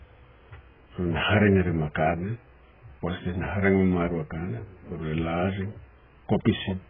ru na hareng e rim a kanen, poaj ti na hareng me ma ru a kanen be ru e la rim, kopis im,